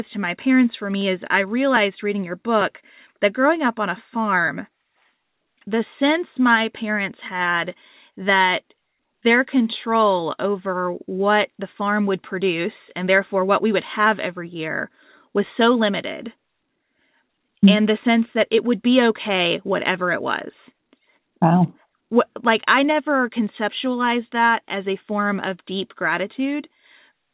to my parents for me is I realized reading your book that growing up on a farm, the sense my parents had that their control over what the farm would produce and therefore what we would have every year was so limited. Mm-hmm. And the sense that it would be okay, whatever it was. Wow wh- like I never conceptualized that as a form of deep gratitude,